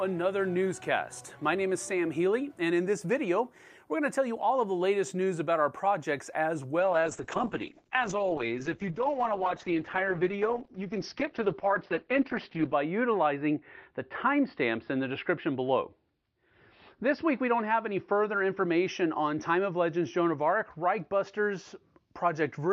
another newscast. My name is Sam Healey, and in this video, we're going to tell you all of the latest news about our projects as well as the company. As always, if you don't want to watch the entire video, you can skip to the parts that interest you by utilizing the timestamps in the description below. This week, we don't have any further information on Time of Legends Joan of Arc, Reichbusters, Project